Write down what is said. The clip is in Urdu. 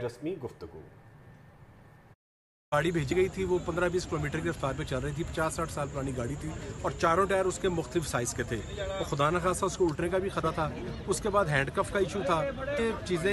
رسمی گفتگو گاڑی بھیجی گئی تھی وہ پندرہ بیس کلومیٹر کی رفتار پہ چل رہی تھی پچاس ساٹھ سال پرانی گاڑی تھی اور چاروں ٹائر اس کے مختلف سائز کے تھے خدا خاصا اس کو الٹنے کا بھی خطرہ تھا اس کے بعد ہینڈ کف کا ایشو تھا یہ چیزیں